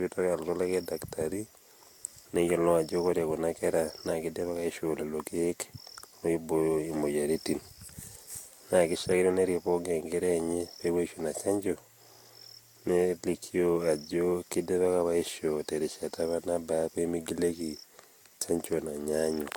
eitoki alotu olikai dakitari neyioulou ajo ore Kuna kera naa keidimaki aisho lelo keek oibooyo imoyaritin. Naa keishaakino nerik pooki ng'ai enkerai enye pee epuoi aisho Ina chanjo, nelikoo ajo keidipaki opa aishoo terishata opa nabaa pee meigilieki chanjo nainyaanyuk.